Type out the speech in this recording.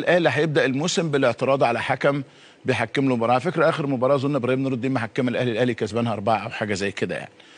الاهلي هيبدا الموسم بالاعتراض على حكم بيحكم له مباراه على فكره اخر مباراه اظن ابراهيم نور الدين محكم الاهلي الاهلي كسبانها اربعه او حاجه زي كده يعني